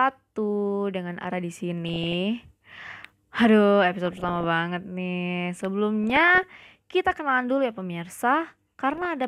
1 dengan Ara di sini. Aduh, episode pertama banget nih. Sebelumnya kita kenalan dulu ya pemirsa karena ada